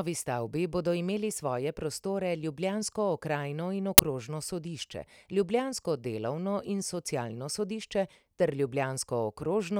novi stavbi bodo imeli svoje prostore ljubljansko okrajno in okrožno sodišče, ljubljansko delovno in socialno sodišče ter ljubljansko okrožno